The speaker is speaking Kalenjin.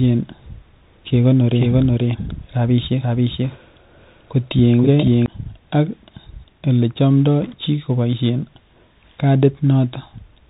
kegonoren rabisiek kotienge ak Ole chamdoi chi koboisien kadinaton